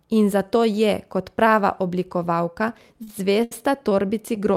In zato je, kot prava oblikovalka, zvesta torbici